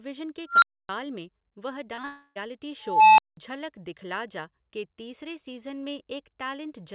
television के कार्यकाल में, वह डांस रियैलिटी 'झलक दिखला जा' के तीसरे सीज़न में एक टैलेंट